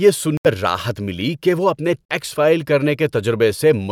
یہ سن کر راحت ملی کہ وہ اپنے ٹیکس فائل کرنے کے تجربے سے